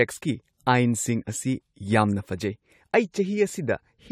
ꯇꯦꯛꯁꯀꯤ ꯑꯥꯏꯟꯁꯤꯡ ꯑꯁꯤ ꯌꯥꯝꯅ ꯐꯖꯩ! ꯑꯩ ꯆꯍꯤ ꯑꯁꯤꯗ